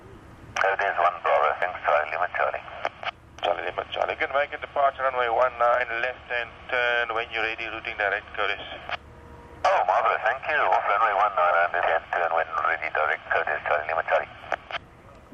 limit, Charlie. Charlie, Lima, Charlie. Good, make it departure runway 19, left hand turn. When you're ready, routing direct, Curtis. Oh, marvelous. Thank you. Off runway 19 and left hand turn. When ready, direct, Curtis, Charlie, Lima, Charlie.